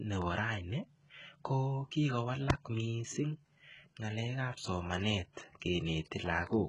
nabo raini ko kikowalak miising ng'alek ap somanet keneti lakok